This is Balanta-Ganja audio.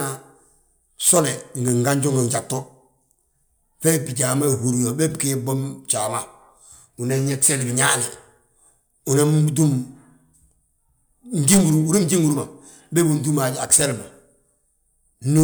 yaa fsole ngi ganju ngi gjagtu ngj ganju, bee bijaa ma húri yoo, be bgí ye bwom bjaa ma. Unan yaa gseli biñaane, unan túm njíguru, uhúri njíguru ma, beebi untúm haj a gseli ma, ndi